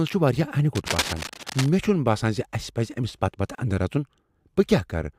منز چھ واریاہ انِہ گوٚٹ باسان۔ مےٚ چھنہٕ باسان زِ اسِہ پَزِ أمِس پتہٕ پتہٕ اندر اژُن۔ بہٕ کیا کرٕ